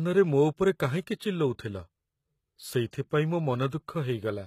ମୋ' ଉପରେ କାହିଁକି ଚିଲ୍ଲଉଥିଲ, ସେଇଥିପାଇଁ ମୋ' ମନଦୁଃଖ ହେଇଗଲା ।